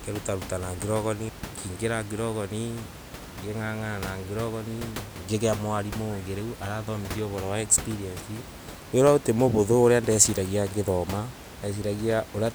ngirutaruta na ngogoni, ngigia mwalimo ongay alahia ohoro wa experience wira oyo ti mohotho uria ndesiregi ngithoma ndesiragia uria